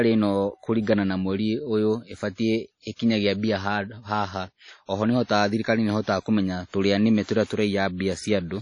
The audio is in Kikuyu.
ĩno kũringana na mweri ũyũ ĩbatiĩ ĩkinyagia mbia handũ haha , oho nĩ ĩhotaga thirikari nĩ ĩhotaga kũmenya tũrĩa nĩme tũrĩa tũiyaga mbia cia andũ